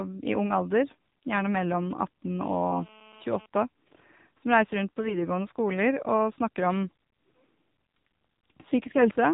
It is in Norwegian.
amb i ung alder, gjerne mellom atten og tjueåtte, som reiser rundt på videregående skoler og snakker om psykisk helse.